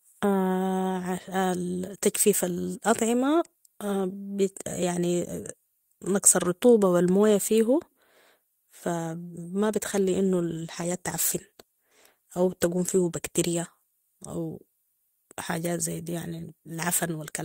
- تجفيف الأطعمة نقص الرطوبة والمويه فيو فما بتخلي أن الحاجات تعفن أو تقوم فيو بكتيريا أو حاجات زي دي يعني العفن والكلام